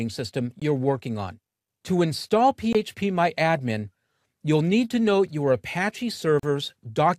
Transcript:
system you're working on. To install PHP My Admin, you'll need to note your Apache server's